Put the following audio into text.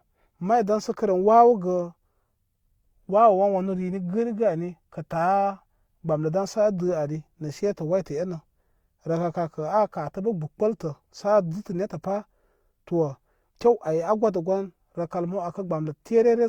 may dansə kəre wawəgə wawəwanə rini gərigə ani kə ta bəmlə dansə a də ari nə setə waytə ena rəkal kalkə a katə bə bukbəltə sə a ditə netə sə pa to tew ay a godə gon rəkal mə wəkə gbomlə tarere